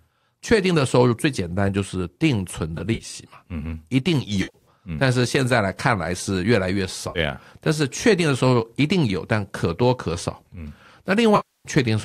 确定的收入最简单就是定存的利息嘛。嗯嗯，一定有，但是现在来看来是越来越少。对啊，但是确定的收入一定有，但可多可少。嗯。那另外确定收